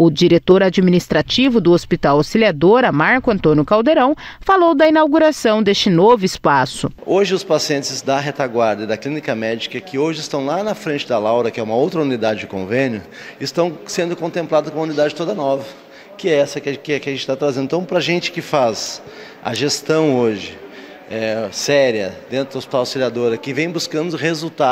O diretor administrativo do Hospital Auxiliadora, Marco Antônio Caldeira, Caldeirão, falou da inauguração deste novo espaço. Hoje, os pacientes da retaguarda e da clínica médica, que hoje estão lá na frente da Laura, que é uma outra unidade de convênio, estão sendo contemplados com uma unidade toda nova, que é essa que a é, gente está trazendo. Então, para a gente que faz a gestão hoje, é, séria dentro do Hospital Auxiliadora, que vem buscando resultados